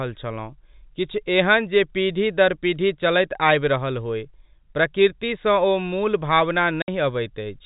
रहल छलहुँ, किछु एहन जे पीढ़ी दर पीढ़ी चलैत आबि रहल होय। प्रतिकृतिसँ ओ मूल भावना नहि अबैत अछि।